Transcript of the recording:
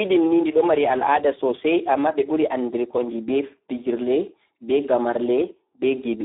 ni di ɗo mari al'ada sosai amma ɓe ɓuri andirgo be fijirle be gamarle be gimi